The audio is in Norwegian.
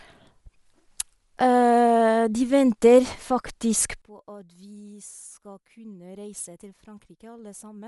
De venter faktisk på at vi skal kunne reise til Frankrike alle sammen.